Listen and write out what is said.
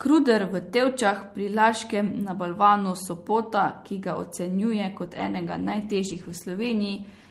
Kruder v Tevčah pri Laškem na balvanu Sopota, ki ga ocenjuje kot enega najtežjih v Sloveniji,